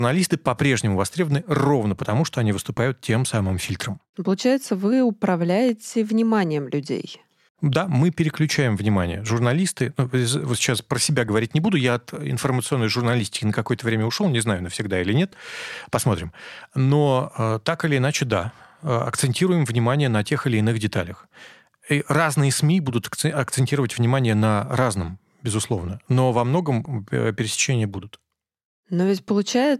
журналисты по-прежнему востребованы ровно потому, что они выступают тем самым фильтром. Получается, вы управляете вниманием людей да, мы переключаем внимание. Журналисты, ну, вот сейчас про себя говорить не буду, я от информационной журналистики на какое-то время ушел, не знаю, навсегда или нет, посмотрим. Но э, так или иначе, да, э, акцентируем внимание на тех или иных деталях. И разные СМИ будут акцентировать внимание на разном, безусловно, но во многом э, пересечения будут. Но ведь получается